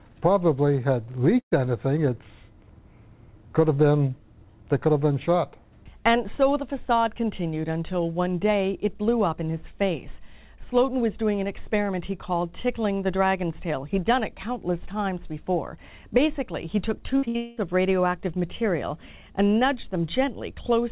probably had leaked anything, it could have been, they could have been shot. And so the facade continued until one day it blew up in his face. Slotin was doing an experiment he called tickling the dragon's tail. He'd done it countless times before. Basically, he took two pieces of radioactive material and nudged them gently closer